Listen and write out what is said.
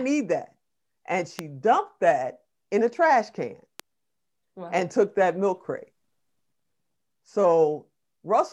need that. And she dumped that in a trash can wow. and took that milk crate. So Russell